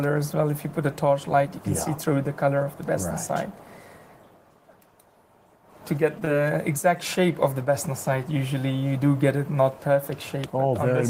color as well. If you put a torchlight, you can yeah. see through the color of the best Right. To get the exact shape of the bastnaesite, usually you do get it not perfect shape. Oh, very much